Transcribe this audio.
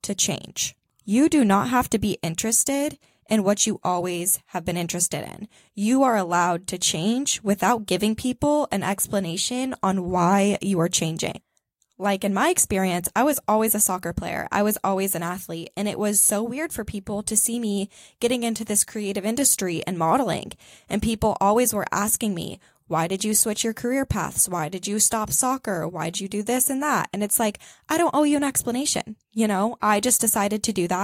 to change. You do not have to be interested in what you always have been interested in. You are allowed to change without giving people an explanation on why you are changing. Like in my experience, I was always a soccer player. I was always an athlete. And it was so weird for people to see me getting into this creative industry and modeling. And people always were asking me, why did you switch your career paths? Why did you stop soccer? Why did you do this and that? And it's like, I don't owe you an explanation. You know, I just decided to do